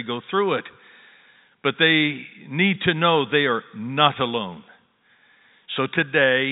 go through it. But they need to know they are not alone. So today,